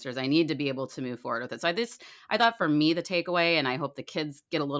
answers. I need to be able to move forward with it. So I just, I thought for me the takeaway, and I hope the kids get a little